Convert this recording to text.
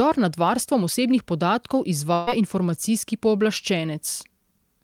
nad varstvom osebnih podatkov izvaja informacijski pooblaščenec.